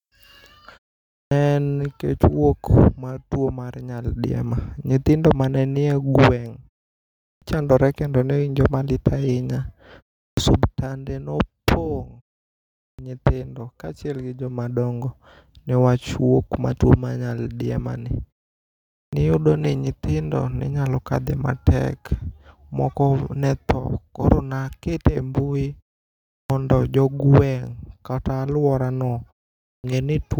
Ne en nikech wuok mar tuo mar nyaldiema. Nyithindo mane nie gweng' chandore kendo ne winjo malit ahinya. suptande nopong' nyithindo kaachiel gi joma dongo. Newach wuok ma tuo mar nyaldiema ni. Niyudo ka nyithindo ne nyalo kadhe matek, moko ne tho. Koro na kete e mbui, mondo jo gweng' kata alwora no ong'eni tuo